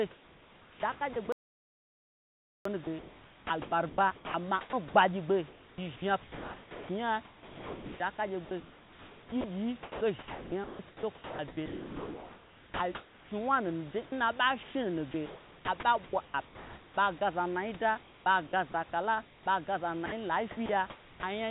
shakagyegbe nu ge abarba amma n gbagyi gbe yi zhni apma n knyi'a yi'yi kwo ge shakagyegbe gyi gyii toge zha ɓwu nyam ntunge kwo nabyii lo n gnwu'aɓa ashnwua nunu dei n naɓa shni nunu ge aɓa ɓwa apma ɓa gaza naida. ba gaza kala, ɓa gaza nai laifyiya anyai